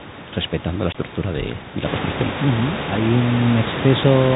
respetando la estructura de, la construcción? ¿Hay un exceso